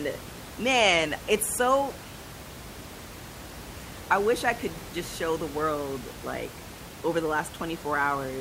man, it's so. I wish I could just show the world like over the last 24 hours.